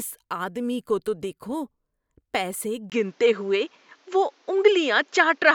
اس آدمی کو تو دیکھو۔ پیسے گنتے ہوئے وہ انگلیاں چاٹ